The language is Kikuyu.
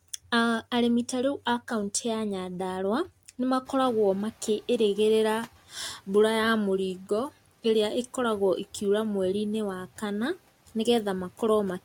arĩmi tarĩu a kauntĩ ya Nyandarũa, nĩmakoragwo makĩĩrĩgĩrĩra mbura ya mũringo, ĩrĩa ĩkoragwo ĩkiura mwerĩ wa kana, nĩgetha makorwo